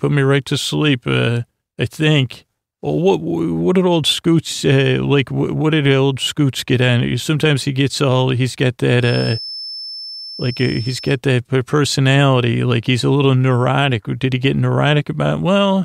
put me right to sleep." Uh, I think. Well, what what did old Scoots uh, like? What, what, did old Scoots get on? Sometimes he gets all he's got that uh, like uh, he's got that personality. Like he's a little neurotic. Did he get neurotic about? Well,